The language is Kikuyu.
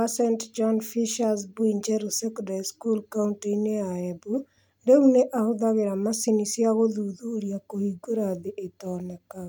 St John Fisher's Mbuinjeru Secondary School kaunti-inĩ ya Embu rĩu nĩ ahũthagĩra macini cia gũthuthuria kũhingũra thĩ itonekaga.